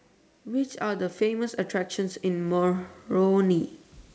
Which Are The Famous attractions in Moroni